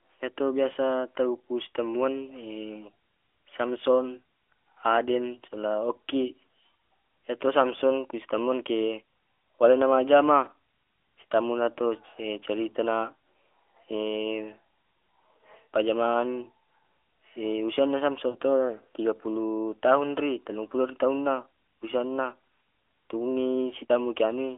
Iya to biasa tau ku temui samson aden sola oky iya samson ku tama pas wale majama cerita a usia na samson ton tiga puluh tahun risi tamu ka pas